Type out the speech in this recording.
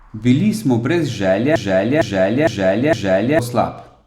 Bili smo brez želje, slab.